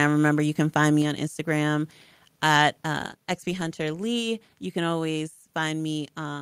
Remember, you can find me on Instagram at uh, Hunter Lee. You can always find me uh,